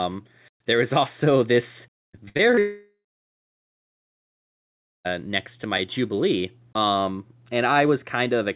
Um, there was also this very uh, next to my Jubilee. Um, and I was kind of